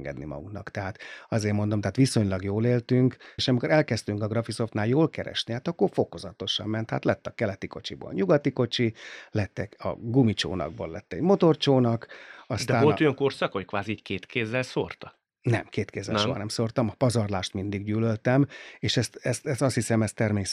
megengedni magunknak. Tehát azért mondom, tehát viszonylag jól éltünk, és amikor elkezdtünk a Graphisoftnál jól keresni, hát akkor fokozatosan ment. Hát lett a keleti kocsiból nyugati kocsi, lettek a gumicsónakból lett egy motorcsónak. Aztán De volt a... olyan korszak, hogy kvázi így két kézzel szórtak? Nem, két kézzel nem. soha nem szórtam, a pazarlást mindig gyűlöltem, és ezt, ezt, ezt azt hiszem, ez természetes